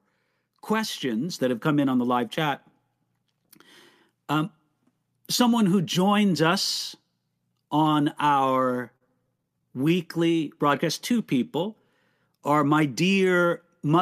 questions that have come in on the live chat. Um, someone who joins us on our weekly broadcast, two people, are my dear mother